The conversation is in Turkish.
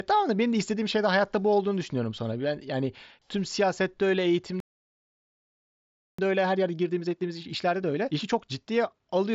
tamam da benim de istediğim şey de hayatta bu olduğunu düşünüyorum sonra. Ben yani tüm siyasette öyle, eğitimde öyle, her yerde girdiğimiz ettiğimiz iş, işlerde de öyle. İşi çok ciddiye alıyoruz